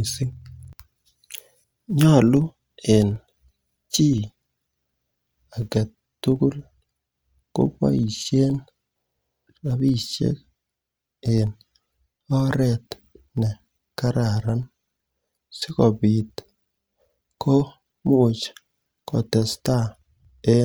missing'. Nyalu en chi age tugul kopaishen rapishek en oret ne kararan asikopit komuch kotestai en